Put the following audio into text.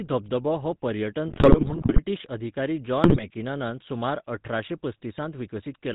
धबधबो हो पर्यटन थळ म्हूण ब्रिटीश अधिकारी जॉन मेकिनानान सुमारअठराशे पस्तिसांत विकसीत केलो.